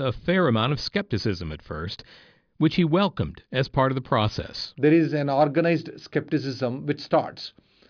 a fair amount of skepticism at first, which he welcomed as part of the process. There is an organized skepticism which starts.